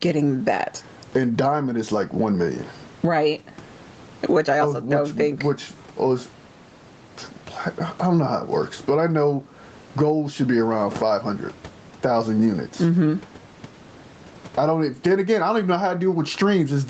getting that. And diamond is like one million. Right. Which I oh, also oh, which, don't think. Which was, oh, I don't know how it works, but I know goals should be around 500,000 units. Mm-hmm. I don't. Then again, I don't even know how to deal with streams. It's